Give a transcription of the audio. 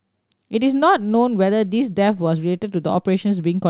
it is not known whether this death was related to the operations being